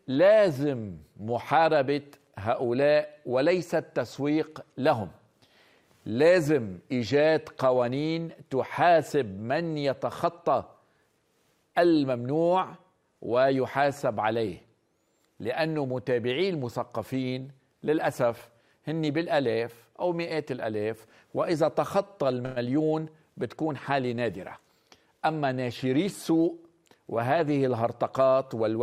لازم محاربة هؤلاء وليس التسويق لهم لازم إيجاد قوانين تحاسب من يتخطى الممنوع ويحاسب عليه لأنه متابعي المثقفين للأسف هن بالألاف أو مئات الألاف وإذا تخطى المليون بتكون حالة نادرة أما ناشري السوء وهذه الهرطقات